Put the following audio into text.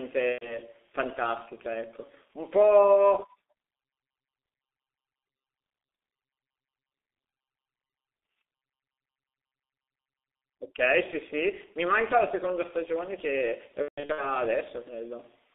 veramente fantastica, ecco. Un po'... Ok, sì, sì. Mi manca la seconda stagione che è uscita adesso, credo.